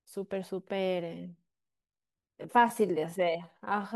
súper, súper eh, fácil de hacer.